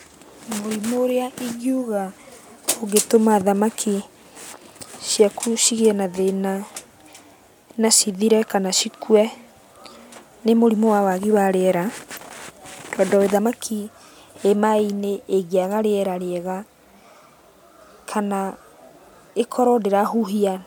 Mũrimu ũrĩa ingiuga ũngĩtũma thamaki ciaku cigĩe na thĩna na cithire kana cikue nĩ mũrimũ wa wagi wa rĩera. Tondũ thamaki ĩ maĩ-inĩ ĩngĩaga rĩera rĩega, kana ĩkorwo ndĩrahuhia